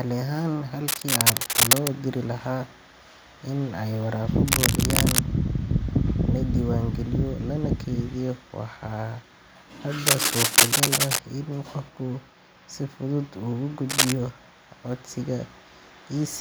ahaan, halkii dad loo diri lahaa in ay waraaqo buuxiyaan, la diiwaan geliyo, lana keydiyo, waxaa hadda suurtagal ah in qofku si fudud uga gudbiyo codsigiisa